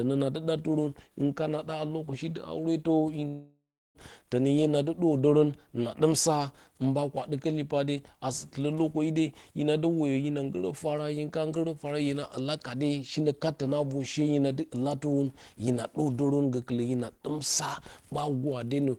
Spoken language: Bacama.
tənə na de da tirən him kana ɗ a ite mya dɨ nza hwodiye, hin tonə iye nadɨ ɗodorən na dɨm sa hin ɓa kura ɗukə lipode a tulə ite hina dɨ woye hina ngurə fara hin kana nguna fara hina ulla kade shinə kat dona vor she hina dɨ ula dɨrə hing dəidəran gukulə him dim sa ɓ a gwadenə.